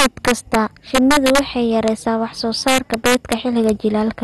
kasta, shinnidu waxay yaraysaa wax soo saarka beedka xilliga jiilaalka.